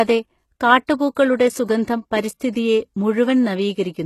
കാട്ടുപൂക്കളുടെ സുഗന്ധം പരിസ്ഥിതിയെ മുഴുവൻ നവീകരിക്കുന്നു.